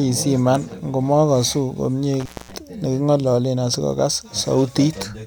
isiman ngomagasu komnyei negingololen asigogaas sautit